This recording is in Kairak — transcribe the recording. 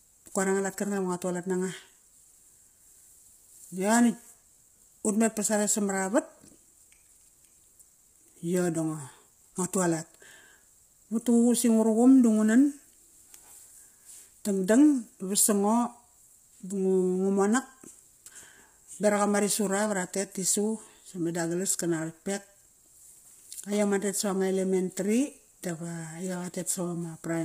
Koir anga lat karkanga iva ngua tualat nanga. Yo nitk ut met ba sare samat avat, io da ngo tualat. Vatuququs i ngu ruqum da ngu nan. Dangdang da vasango ba ngu, ngu monak berak ama risura ve ratet tisu, e Douglas kana ratkpek. Aiom andret savama elementary dap aiqa qa tet savama primary